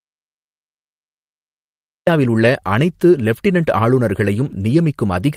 இந்தியாவில் உள்ள அனைத்து லெஃப்டினன்ட் ஆளுநர்களையும் நியமிக்கும்